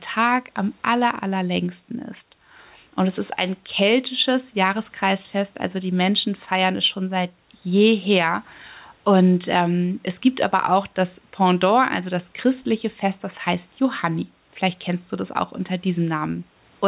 Tag am aller, allerlängsten ist. Und es ist ein keltisches Jahreskreisfest. Also die Menschen feiern es schon seit jeher. Und ähm, es gibt aber auch das Pendant, also das christliche Fest, das heißt Johanni. Vielleicht kennst du das auch unter diesem Namen.